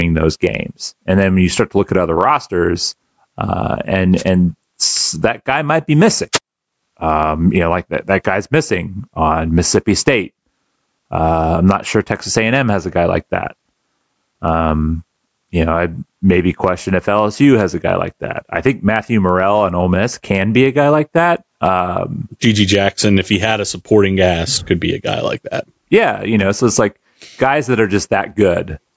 those games. And then when you start to look at other rosters, uh, and and that guy might be missing. Um, you know, like that that guy's missing on Mississippi State. Uh, I'm not sure Texas A&M has a guy like that. Um, you know, i maybe question if LSU has a guy like that. I think Matthew Murrell and Ole Miss can be a guy like that. Um, GG Jackson, if he had a supporting cast, could be a guy like that. Yeah, you know, so it's like guys that are just that good.